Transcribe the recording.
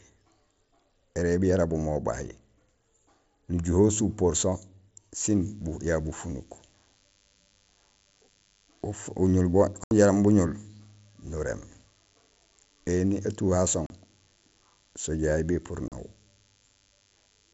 érééb yara bumobay, nujuhé usupoor so sin ya bufunuk; uñul bo kung jaraam buñul nuréém. Éni atuhee asong sooj yayu bépuur naw.